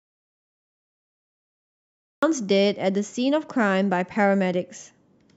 pronounced dead at the scene of crime by paramedics